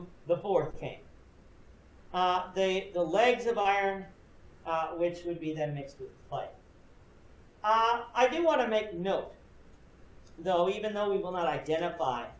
the fourth king, uh, the, the legs of iron, uh, which would be then mixed with clay. Uh, I do want to make note, though, even though we will not identify